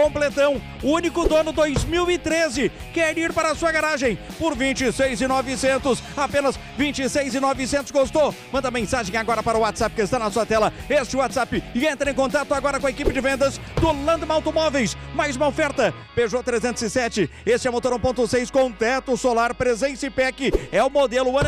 completão. Único do ano 2013. Quer ir para a sua garagem por 26,900. Apenas 26,900. Gostou? Manda mensagem agora para o WhatsApp que está na sua tela. Este WhatsApp e entre em contato agora com a equipe de vendas do Landman Automóveis. Mais uma oferta. Peugeot 307. Este é motor 1.6 com teto solar, presença e PEC. É o modelo, o ano